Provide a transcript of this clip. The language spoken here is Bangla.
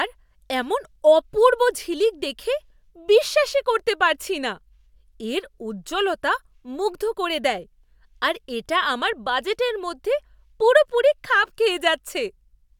এমন অপূর্ব ঝিলিক দেখে বিশ্বাসই করতে পারছি না! এর উজ্জ্বলতা মুগ্ধ করে দেয়, আর এটা আমার বাজেটের মধ্যে পুরোপুরি খাপ খেয়ে যাচ্ছে।